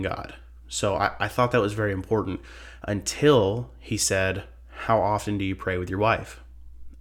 God. So I, I thought that was very important until he said, How often do you pray with your wife?